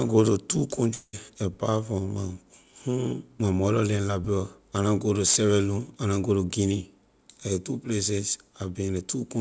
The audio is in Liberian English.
go to two country apart from my home my mother land liberia. I na go to sierra leone I na go to guinea la ley two places I been ley two